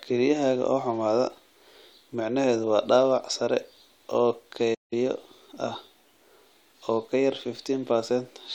Kelyaha oo xumaada macnaheedu waa dhaawac sare oo kelyo ah oo ka yar 15%